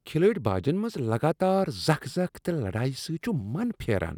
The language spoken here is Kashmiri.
کھلٲڑۍ باجن منٛز لگاتار زکھ زکھ تہٕ لڑایہ سۭتۍ چھُ من پھیران۔